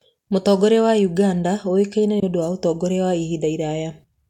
Mũtongoria wa ũganda ũĩkaine nĩ ũndũ wa ũtongoria wa ihinda iraya.